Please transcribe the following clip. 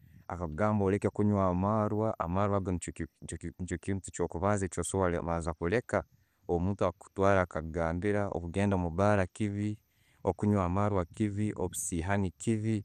akakugamba oleke kunywa amarwa, amarawa nichyo ekintu ekyo'kubanza kuleka, omuntu akakutwara akakugambira, okugenda mu kubara kibi, okunywa amarwa kibi, obusiyaani kibi,